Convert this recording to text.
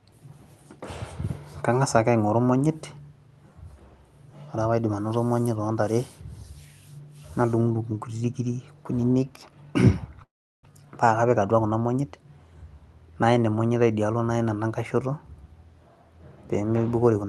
Kang'asa ake aing'oru imonyit, ore ake paidip anoto imonyit ontare, nadung'dung' inkutiti kiri kuninik, pakapik atua kuna monyit, naen emonyita idialo naen enkae shoto, pemeibukori